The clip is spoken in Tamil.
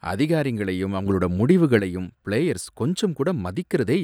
அதிகாரிங்களையும் அவங்களோட முடிவுகளையும் பிளேயர்ஸ் கொஞ்சம் கூட மதிக்குறதே